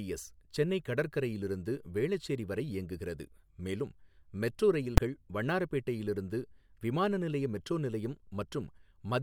சென்னை கடற்கரையிலிருந்து வேளச்சேரி வரை இயங்குகிறது மேலும் மெட்ரோ ரயில்கள் வண்ணாரப்பேட்டையிலிருந்து விமான நிலைய மெட்ரோ நிலையம் மற்றும்